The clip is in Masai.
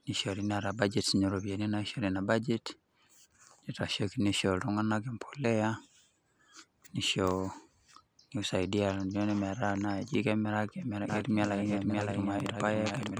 nishori taata budget niso sii ninye iropiyiani, nitashekio, nisho iltunganak empuliya, nisho idea metaa kemiraki ilpaek,